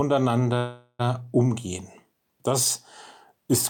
untereinander umgehen. Das ist,